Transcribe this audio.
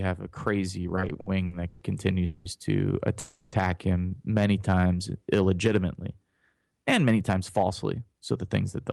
have a crazy right wing that continues to attack him many times illegitimately and many times falsely. So the things that they'll